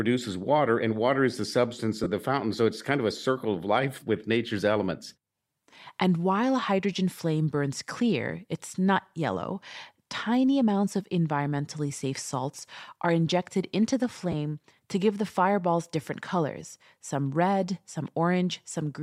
produces water, and water is the substance of the fountain. So it's kind of a circle of life with nature's elements. And while a hydrogen flame burns clear, it's not yellow. Tiny amounts of environmentally safe salts are injected into the flame to give the fireballs different colors some red, some orange, some